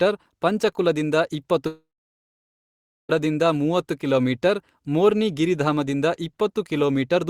ಪಂಚಕುಲದಿಂದ ಇಪ್ಪತ್ತು ಚಂಡೀಗಢದಿಂದ ಮೂವತ್ತು ಕಿಲೋಮೀಟರ್, ಮೋರ್ನಿ ಗಿರಿಧಾಮದಿಂದ ಇಪ್ಪತ್ತು ಕಿಲೋಮೀಟರ್